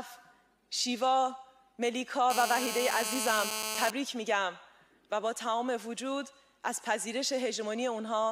شیوا، ملیکا و وحیده عزیزم تبریک میگم و با تمام وجود از پذیرش هژمونی اونها